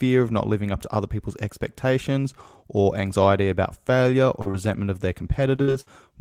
fear of not living up to other people's expectations, or anxiety about failure, or resentment of their competitors,